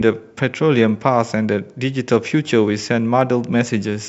the petroleum past and the digital future will send muddled messages